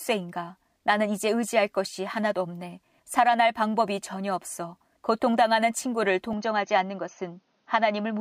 노쇠인가? 나는 이제 의지할 것이 하나도 없네. 살아날 방법이 전혀 없어. 고통당하는 친구를 동정하지 않는 것은 하나님을